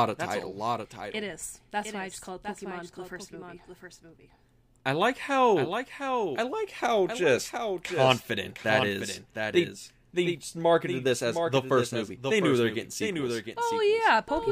That's a lot of title. It is. That's why I just call it Pokemon, the first movie. I like how I like how just confident that is. They they marketed this as the first movie. They knew they were getting sequels. Oh,